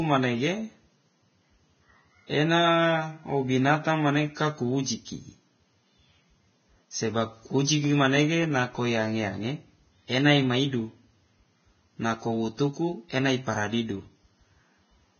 manege ena obinatang manege ka kuujiki sebab kuujiki manege nako iange ange ena ima idu nako iwutuku ena iparadidu